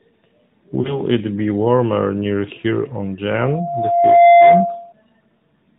Will it be warmer near here on jan. the fifteenth?